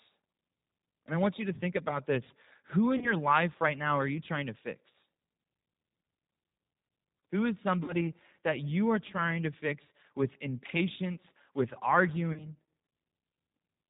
And I want you to think about this. Who in life right now are you trying to fix? Who is somebody that you are trying to fix with impatience, with arguing,